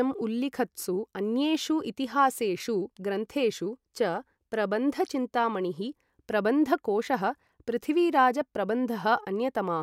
उल्लिखत्सु अन्येषु इतिहासेषु ग्रन्थेषु च प्रबन्ध चिन्तामणिः, प्रबन्धकोशः, पृथ्वीराज प्रबन्धः अन्यतमाः।